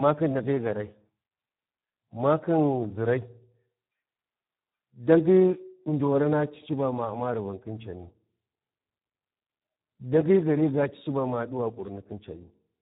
makhin dangi gaarai ma khin ʒirai dangi njorana cini dangi gaari ga cici ba ma ɗuwa ƙurinni khin cani